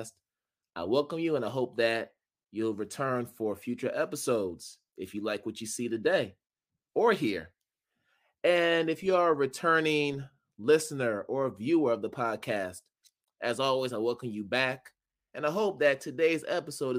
I welcome you and I hope that you'll return for future episodes if you like what you see today or here. And if you are a returning listener or viewer of the podcast, as always, I welcome you back. And I hope that today's episode